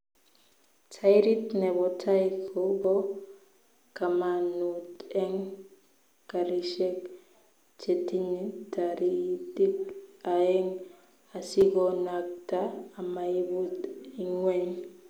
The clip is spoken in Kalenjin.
Tairit nebo tai ko bo kamanuut eng karishek chetinye tatairik aeng asikonakta amaibut ingweny